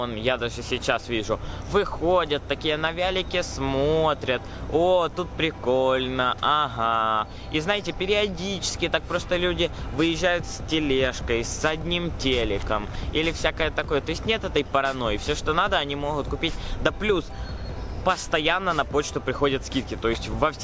вон я даже сейчас вижу, выходят такие на вялике, смотрят, о, тут прикольно, ага. И знаете, периодически так просто люди выезжают с тележкой, с одним телеком или всякое такое. То есть нет этой паранойи, все, что надо, они могут купить. Да плюс постоянно на почту приходят скидки. То есть во